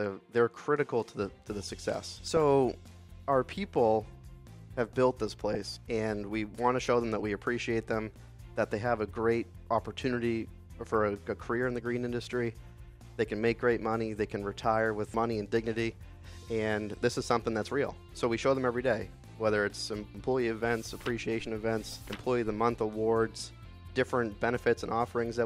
the they're critical to the to the success. So our people have built this place, and we want to show them that we appreciate them, that they have a great opportunity for a, a career in the green industry they can make great money, they can retire with money and dignity, and this is something that's real. So we show them every day, whether it's employee events, appreciation events, employee of the month awards, different benefits and offerings that